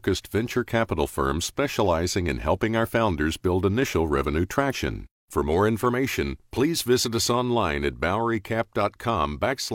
focused venture capital firm specializing in helping our founders build initial revenue traction. For more information, please visit us online at bowerycap.com backslash